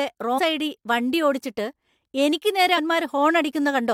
Wrong സൈഡീ വണ്ടിയോടിച്ചിട്ട്, എനിക്ക് നേരെ അവന്മാര് ഹോൺ അടിക്കുന്ന കണ്ടോ.